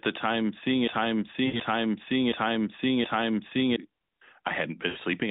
the seeing I hadn't been sleeping.